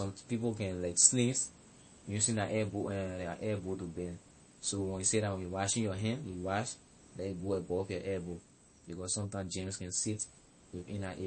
some people can like sneeze using la elbow and la elbow can bend so when you say that you washing your hand you wash let a go above your elbow because sometime gems can sit within la area